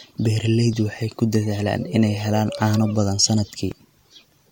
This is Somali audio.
Beeraleydu waxay ku dadaalaan inay helaan caano badan sannadkii.